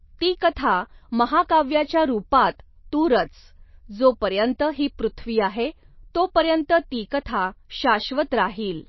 ती कथा महाकाव्याच्या रूपात तू रच, जोपर्यंत ही पृथ्वी आहे, तोपर्यंत ती कथा शाश्वत राहील.